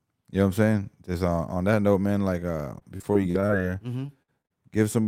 You know what I'm saying? Just uh, on that note, man. Like uh, before you get out of here, mm-hmm. give somebody